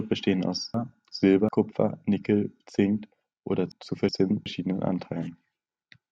bestehen aus Silber, Kupfer, Nickel, Zink oder Zinn zu verschiedenen Anteilen.